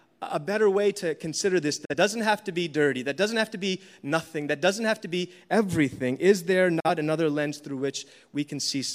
a better way to consider this that doesn't have to be dirty, that doesn't have to be nothing, that doesn't have to be everything? Is there not another lens through which we can see